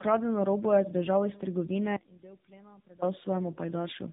ukradeno robo je zbežal iz trgovine in del plena predal svojemu pajdašu.